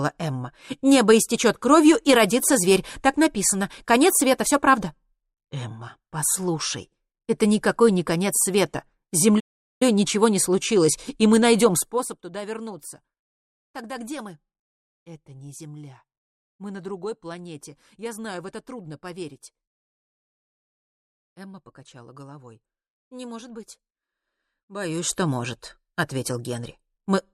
Эмма. «Небо истечет кровью и родится зверь. Так написано. Конец света, все правда». «Эмма, послушай, это никакой не конец света. С землей ничего не случилось, и мы найдем способ туда вернуться». «Тогда где мы?» «Это не земля. Мы на другой планете. Я знаю, в это трудно поверить». Эмма покачала головой. «Не может быть». «Боюсь, что может», — ответил Генри. «Мы